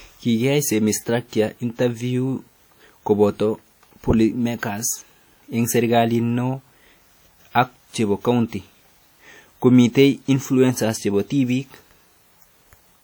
Kikiyai semi -structured interviews koboto policymakers (eng serikalit neoo ak chebo county ) komitei influencers chebo tibiik